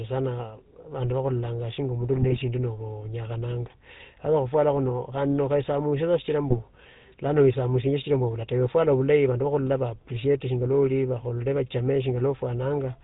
sana abandu bakhulolanga shinga omundu one sindu nobo onyakhananga. Khandi orakhaesamushia sichira mbu obula ta. Ewe efwara bulahi abandu bakhulola ba appreciate shingo wa ole shinga opwanganya